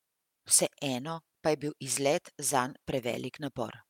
Vseeno pa je bil izlet zanj prevelik napor.